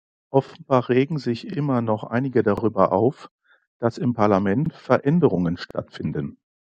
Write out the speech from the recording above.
Offenbar regen sich immer noch einige darüber auf, dass im Parlament Veränderungen stattfinden.